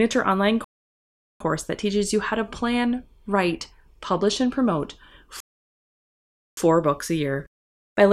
signature online course that teaches you how to plan, write, publish, and promote four books a year. By